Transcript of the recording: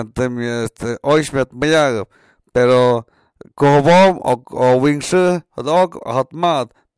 xyantëm oy myad mëdyakëp pero ko'o jëbom o wi'in xë, jada'ok ajo'otmatë, ko'o